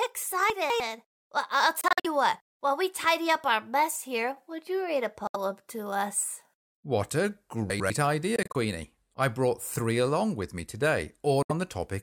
excited. Well, I'll tell you what, while we tidy up our mess here, would you read a poem to us? What a great idea, Queenie. I brought three along with me today, all on the topic